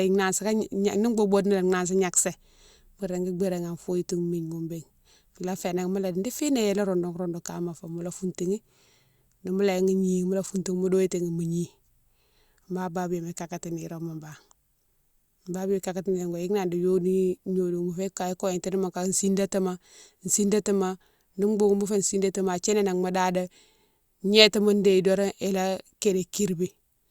nansi ka ni boude boude nalé nansi gnaksé mo régui biranan an foye toune migni ghoune béne la fénan mola di finan ila roundou, roundou kama fé mola fountoughi nimo léni gnighi mola fountoughi mo douiltouni mo gni, bane babiyoma ikakati niroma bane, go yike nani di yoni gnodioune mfé kaye kouyatini mo kane sidatima, sidatima ni boughoune mofé sidatima ma thini nan mo dadé, gnétima déye doron ila kidi kirbi